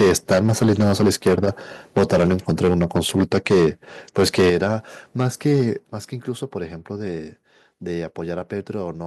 que están más alineados a la izquierda votaron en contra de una consulta que, pues que era más que, más que incluso, por ejemplo, de, de apoyar a Petro o no,